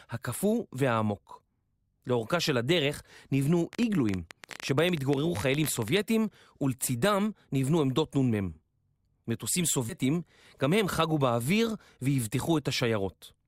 הקפוא והעמוק. לאורכה של הדרך נבנו איגלואים, שבהם התגוררו חיילים סובייטים, ולצידם נבנו עמדות נ"מ. מטוסים סובייטים, גם הם חגו באוויר ואבטחו את השיירות.